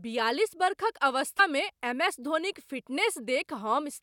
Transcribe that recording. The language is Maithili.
बियालिस वर्षक अवस्थामे एमएस धोनीक फिटनेस देखि हम